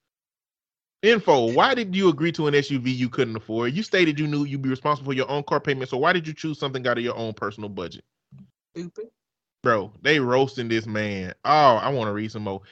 Info, why did you agree to an SUV you couldn't afford? You stated you knew you'd be responsible for your own car payment, so why did you choose something out of your own personal budget? Stupid. Bro, they roasting this man. Oh, I want to read some more.